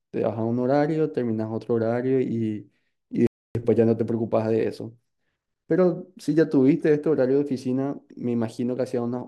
Te vas a un horario, terminas otro horario y, y después ya no te preocupas de eso. Pero si ya tuviste este horario de oficina, me imagino que hacía unas